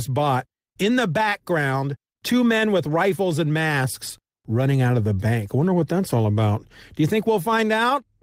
just bought, in the background, two men with rifles and masks running out of the bank. I wonder what that's all about. Do you think we'll find out?